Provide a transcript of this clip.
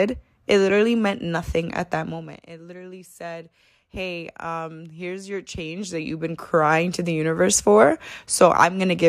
it literally meant nothing at that moment. It literally said, Hey, um, here's your change that you've been crying to the universe for. So I'm going to give